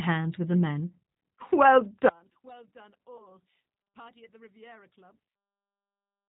hands with the men. Well done, well done all. Party at the Riviera Club.